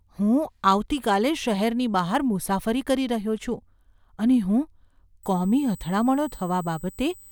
હું આવતીકાલે શહેરની બહાર મુસાફરી કરી રહ્યો છું અને હું કોમી અથડામણો થવા બાબતે